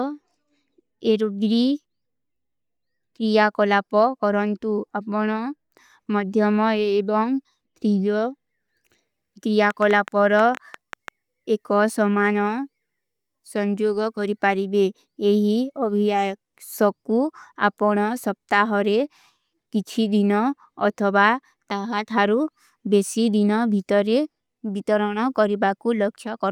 କସରତ କିଯା କଲପପ କରନ୍ତୁ ଅପନା ମାଧ୍ଯମା ଏବଂଗ ତ୍ରତି ସପ୍ତା ହରେ। ତ୍ରତି ସାରୀରୀକା କସରତ କିଯା କଲପପ କରନ୍ତୁ କିମ ଭାଵ ପ୍ରତି ସପ୍ତା ହରେ। ବିତରାନା କରିବା କୁ ଲକ୍ଷା